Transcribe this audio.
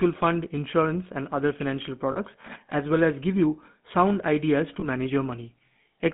fund, insurance, and other financial products, as well as give you sound ideas to manage your money.